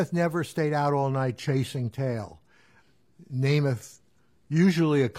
never stayed out all night chasing tail. Namath, usually